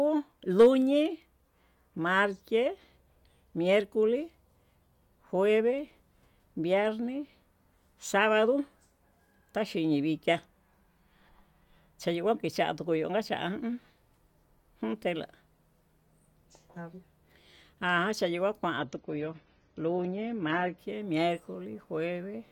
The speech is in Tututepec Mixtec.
luñi, marche, miercoles, juves, viernes, sabado, taxhiñii vikiá chayio ngua kixa'a koyo guaxhiá uun tela ha xhiño kuakatuyo, luñe, martes, miercoli, jueves,